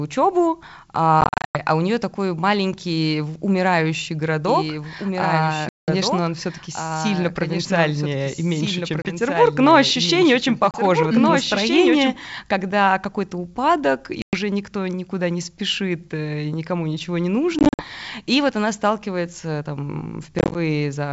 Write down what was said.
учебу, а, а у нее такой маленький умирающий городок, а, конечно, он все-таки сильно провинциальнее и меньше, чем Петербург, но ощущение очень похоже, вот mm-hmm. это настроение, когда какой-то упадок, и уже никто никуда не спешит, э, никому ничего не нужно. И вот она сталкивается там впервые